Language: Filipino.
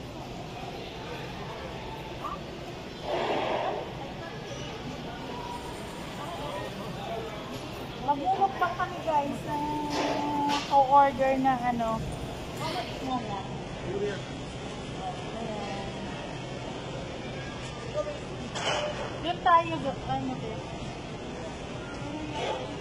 pa kami guys ng co-order ng ano. How much mo tayo, ano ba?